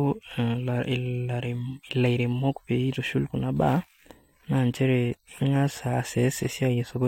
lairemok pee eitushuli kuna baa, naa nchere engas ayiolou esiai esokoni